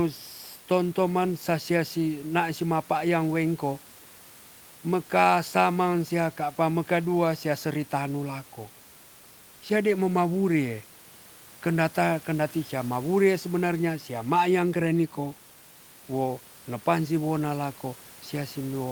nus totoman sasiasi na suma apa yang wengko mekah sama syaka pameka dua seserita nu lako sede momawuri kendata kendati syamawurw sebenarnya syamaiyang keren miko wo nepansi wona lako seasi miwo